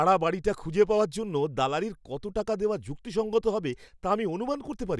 ভাড়া বাড়িটা খুঁজে পাওয়ার জন্য দালালির কত টাকা দেওয়া যুক্তিসঙ্গত হবে তা আমি অনুমান করতে